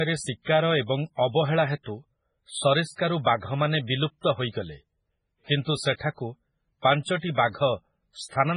ଶିକାର ଏବଂ ଅବହେଳା ହେତୁ ସରିସ୍କାରୁ ବାଘମାନେ ବିଲୁପ୍ତ ହୋଇଗଲେ, କିନ୍ତୁ ସେଠାକୁ ପାଞ୍ଚଟି ବାଘ